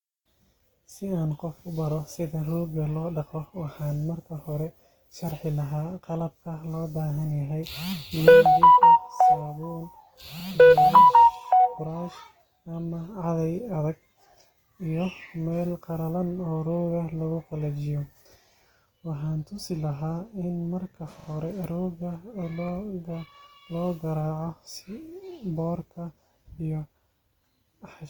Si aan qof u baro sida roogga loo dhaqo, waxaan marka hore sharxi lahaa qalabka loo baahan yahay: biyo nadiif ah, saabuun, buraash ama caday adag, iyo meel qalalan oo roogga lagu qalajiyo. Waxaan tusi lahaa in marka hore roogga la garaaco si boodhka iyo